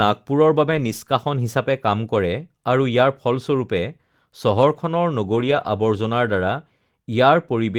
নাগপুৰৰ বাবে নিষ্কাশন হিচাপে কাম কৰে আৰু ইয়াৰ ফলস্বৰূপে চহৰখনৰ নগৰীয়া আৱৰ্জনাৰ দ্বাৰা ইয়াৰ